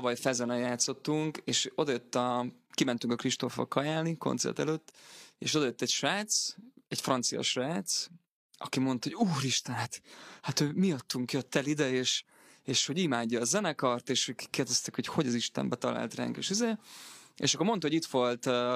tavaly Fezene játszottunk, és odajött a, kimentünk a Kristófa kajálni koncert előtt, és odajött egy srác, egy francia srác, aki mondta, hogy úristen, hát, hát ő miattunk jött el ide, és, és hogy imádja a zenekart, és kérdeztek, hogy hogy az Istenbe talált ránk, és ezért, és akkor mondta, hogy itt volt, uh,